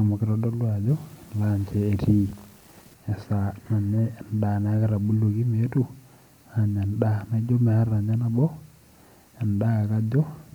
amu kitodolu ajoesaa enyae endaa neaku ketaboluoki meeta esaa nanya endaa kajo